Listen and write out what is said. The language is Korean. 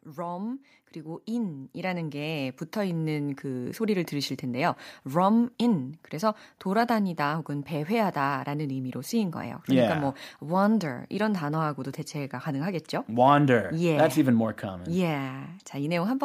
Rome 그리고 in이라는 게 붙어 있는 그 소리를 들으실 텐데요. Rome in 그래서 돌아다니다 혹은 배회하다라는 의미로 쓰인 거예요. 그러니까 yeah. 뭐 wander 이런 단어하고도 대체가 가능하겠죠. Wander. Yeah. That's even more common. Yeah. 자, 이 내용 한